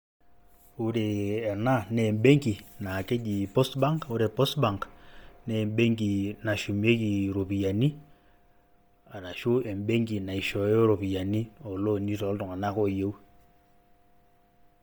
Ore ena naa embenki naake eji Post bank ore Post bank, naa embenki nashumieki iropiani arashu embenki naishooyo iropiani o loan i toltung'anak oyeu.